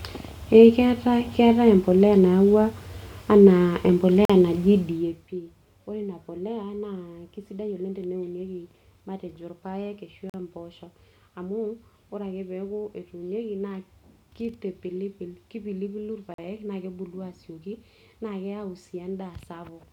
ee keetae, keetae empoleya nayawua anaa empoleya naji DAP ore ina puliya naa kisidai oleng teneunieki matejo irpayek ashui emposho amu ore ake peeku etunieki naa kitipilipil kipilipilu irpayek naa kebulu asioki naa keyau sii endaa sapuk.